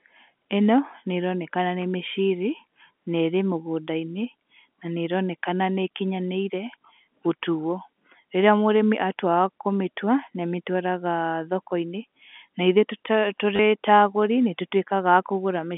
Ĩno nĩ ĩronekana nĩ mĩciri, nerĩ mũgũnda-inĩ na nĩ ĩronekana nĩ ĩkinyanĩire gũtuo, rĩrĩa mũrĩmi atua kũmĩtua, nĩ amĩtwaraga thoko-inĩ, na ithuĩ tũrĩ ta agũri, nĩ tũtuĩkaga a kũgũra